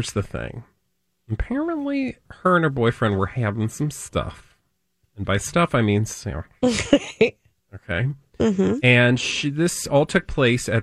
the thing. Apparently, her and her boyfriend were having some stuff and by stuff I mean Sarah. okay. Mm-hmm. And she, this all took place at